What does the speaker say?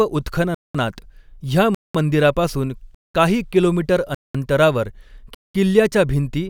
उत्खननात ह्या मंदिरापासून काही किलोमीटर अंतरावर किल्ल्याच्या भिंती